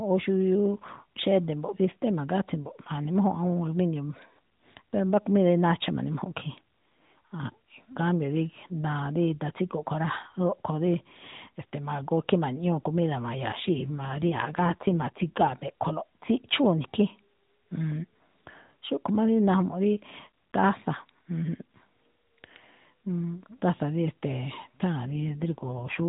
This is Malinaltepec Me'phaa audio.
o xuviuu xe̱de̱ mbo̱ꞌ, bisctec ma̱gátse̱ mbo̱ꞌ, ma̱ne̱mújúnꞌ awúun al inio, pero mbá comida rí nacha̱ ma̱ne̱mújúnꞌ khín. An en cambio daan, dí daan tsígo̱ꞌ kho̱ rá, rúꞌkho̱ dí ma̱goo khín ma̱ni̱ꞌñúu comida, ma̱ya̱xíi̱, ma̱ríya̱aꞌ gátsíí ma̱tsígáa me̱ꞌkholo̱ꞌ. Tsíꞌchúu ne̱ khín. xúꞌkho má dí najmuꞌ dí taza, júnjúnꞌ, taza dí, e̱ste̱e̱, tháa̱n dí drégo̱o̱